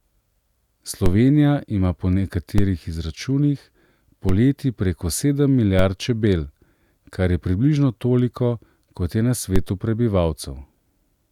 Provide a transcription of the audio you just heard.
Slovenija ima po nekaterih izračunih poleti preko sedem milijard čebel, kar je približno toliko, kot je na svetu prebivalcev.